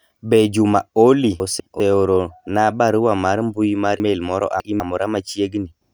be Juma Olly oseoro na barua mar mbui mar email moro amora machiegni